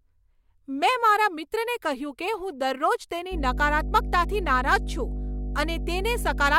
મેં મારા મિત્રને કહ્યું કે હું દરરોજ તેની નકારાત્મકતાથી નારાજ છું અને તેને સકારાત્મક